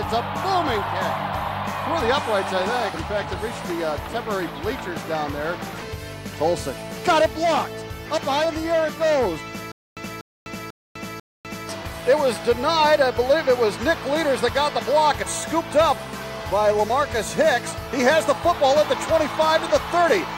it's a booming catch through the uprights, I think. In fact, it reached the uh, temporary bleachers down there. Tolson got it blocked. Up high in the air it goes. It was denied. I believe it was Nick Leaders that got the block. It's scooped up by Lamarcus Hicks. He has the football at the 25 to the 30.